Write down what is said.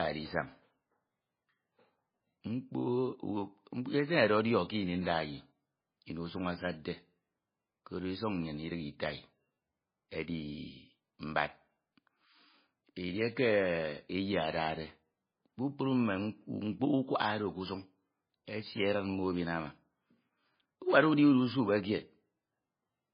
nkade isañ mkpo enenere ọdiọk ke ini ndaeyi ini usun asadde koro isọñ nnyin idighe itai edi mbad. Edieke eyi adade kpukpru mme mkpoho ukwak oro ke usun esi edid mmo ebin ama. Uwad udi udusube kied